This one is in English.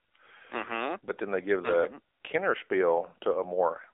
Mm-hmm. But then they give the mm-hmm. to a more